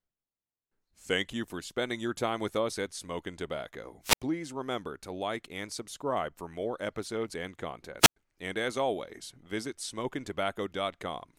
Thank you for spending your time with us at Smokin Tabacco. Please remember to like and subscribe for more episodes and content. And as always, visit smokintabacco.com